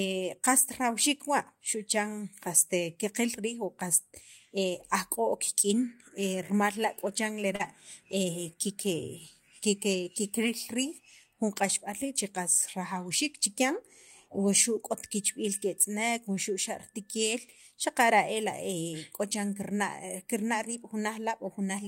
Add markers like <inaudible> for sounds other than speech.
qast rajawxiik wa' xu' chan qast qaqil riij qast aj k'o kik'in <hesitation> mal la' k'o chiran lera' kike kike kikil riij jun q'axb'al che qas rajawxiik chikyan wuxu' k'ot kichb'iil ke'etz'eneek <noise> wuxu' xa' ritikeel, xaqara' ela' k'o chiran kirna' riib' jun laj laab' o jun laj